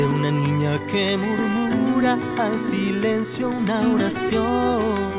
de una niña que murmura al silencio una oración.